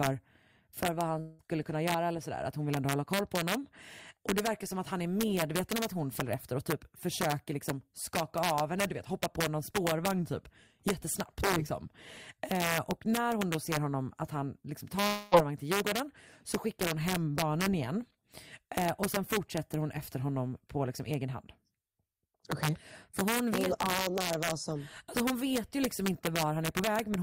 för, för vad han skulle kunna göra eller sådär. Att hon vill ändå hålla koll på honom. Och det verkar som att han är medveten om att hon följer efter och typ försöker liksom skaka av henne, du vet hoppa på någon spårvagn typ jättesnabbt. Mm. Liksom. Eh, och när hon då ser honom att han liksom tar spårvagn till Djurgården så skickar hon hem barnen igen. Eh, och sen fortsätter hon efter honom på liksom egen hand. Okay. För hon vet, hon anar vad som... Alltså hon vet ju liksom inte var han är på väg men